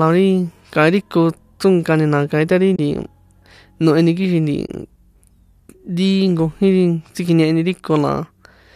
la ri kaín ri kon chrókani na kaín tari nti noheni kixin nti ri nkojín ri tsikjiñeheni ri ko na